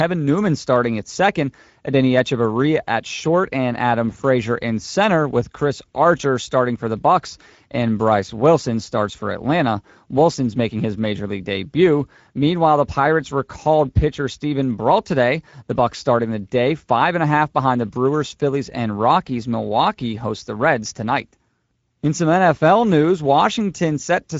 Kevin Newman starting at second, Adeiny Hechavarria at short, and Adam Frazier in center, with Chris Archer starting for the Bucs and Bryce Wilson starts for Atlanta. Wilson's making his major league debut. Meanwhile, the Pirates recalled pitcher Steven Brault today. The Bucs starting the day five and a half behind the Brewers, Phillies, and Rockies. Milwaukee hosts the Reds tonight. In some NFL news, Washington set to